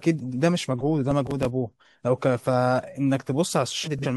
اكيد ده مش مجهود ده مجهود ابوه لو ك... فانك تبص على السوشيال ميديا